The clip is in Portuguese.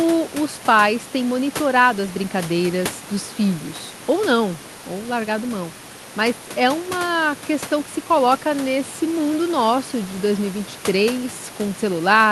os pais têm monitorado as brincadeiras dos filhos, ou não, ou largado mão. Mas é uma questão que se coloca nesse mundo nosso de 2023, com celulares,